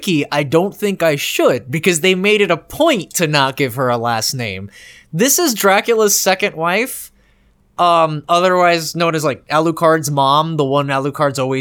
I don't think I should because they made it a point to not give her a last name. This is Dracula's second wife, um, otherwise known as like Alucard's mom, the one Alucard's always